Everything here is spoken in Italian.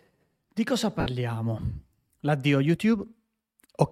Di cosa parliamo? L'addio YouTube? Ho